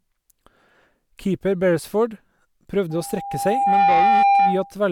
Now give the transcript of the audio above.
Keeper Beresford prøvde å strekke seg, men ballen gikk via